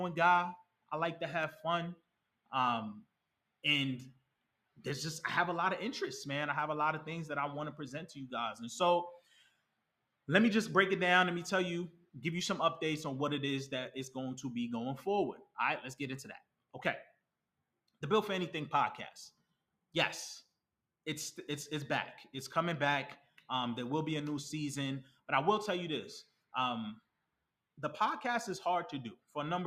guy. I like to have fun. Um, and there's just, I have a lot of interests, man. I have a lot of things that I want to present to you guys. And so, let me just break it down. Let me tell you give you some updates on what it is that is going to be going forward. All right, let's get into that. Okay. The Built4Anything podcast. Yes, it's it's it's back. It's coming back. Um, there will be a new season, but I will tell you this: um, the podcast is hard to do for a number